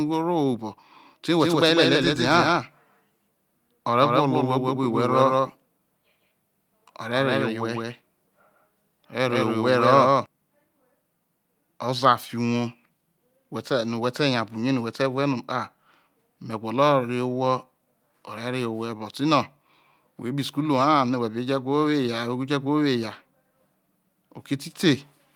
rro owhe obo whe tegbe lela dede ha ore gwolo owhe ogbe kpobino whe mo ore reho owhe ore reho woho oza fino vwou yo whe te nya bweri whete vuei no ah me gwolo reho owhe p re reho owhe but mo whe kpoho isukulu haa no whe be jo ewhowo eyae oke tite